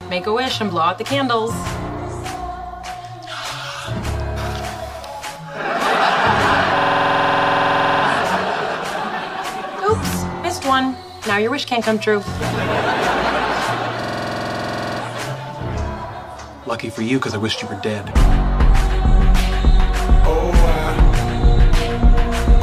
make a wish and blow out the candles. Oops, missed one. Now your wish can't come true. Lucky for you, because I wished you were dead.